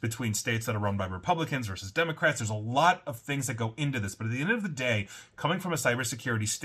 between states that are run by Republicans versus Democrats. There's a lot of things that go into this. But at the end of the day, coming from a cybersecurity